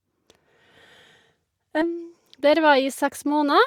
Der var jeg i seks måneder.